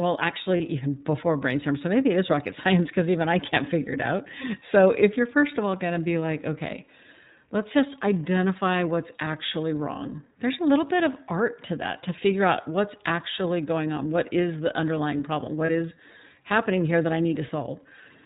well actually even before brainstorm so maybe it is rocket science because even i can't figure it out so if you're first of all going to be like okay let's just identify what's actually wrong there's a little bit of art to that to figure out what's actually going on what is the underlying problem what is happening here that i need to solve